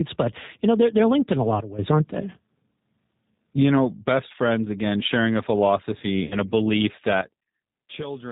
But, you know, they're, they're linked in a lot of ways, aren't they? you know, best friends again, sharing a philosophy a belief that children